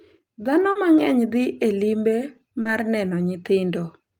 Dhano mang`eny dhi e limbe mar neno nyithindo.